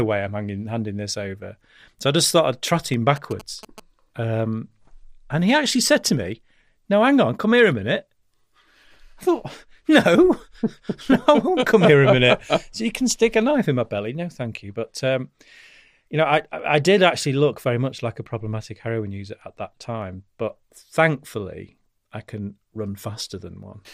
way i'm hanging, handing this over so i just started trotting backwards um, and he actually said to me no hang on come here a minute i thought no, no, I won't come here a minute. So you can stick a knife in my belly. No, thank you. But um, you know, I I did actually look very much like a problematic heroin user at that time, but thankfully I can run faster than one.